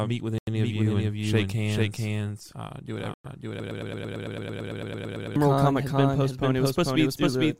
meet with any of you and shake hands, uh, do whatever. Con has been postponed. It was supposed to be through the